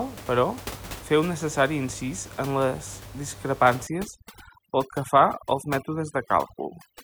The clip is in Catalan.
però, fer un necessari incís en les discrepàncies pel que fa als mètodes de càlcul.